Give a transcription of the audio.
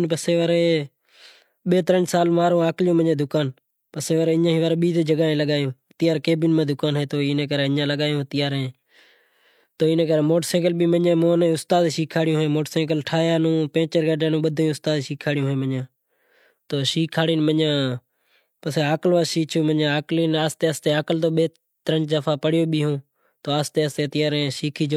پسے وری بیزے پاہے دکان لگایو۔ پہریں کئبن میں دکان ہتو پسے بیزے پاہے دکان راکھیو موٹر سینکل پنچر منیں استاد شیکھاڑیو تو شیکھاڑے منیں ہاکلنڑ نو کیدہو پسے آہستے آہستے ہاکلتو تو آہستے آہستےشیکھے گیو